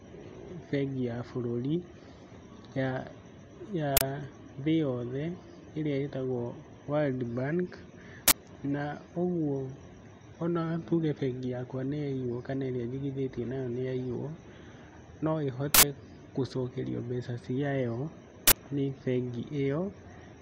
bengi ya bũrũri ya ya thĩ yothe ĩrĩa ĩtagwo World Bank, na ũguo ona tuge bengi yakwa nĩyaiywo kana ĩrĩa njigithĩtie nayo nĩyaiywo, no ĩhote gũcokerio mbeca ciayo nĩ bengĩ ĩyo